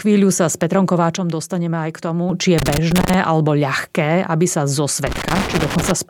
chvíľu sa s Petrom Kováčom dostaneme aj k tomu, či je bežné alebo ľahké, aby sa zo svetka, či dokonca z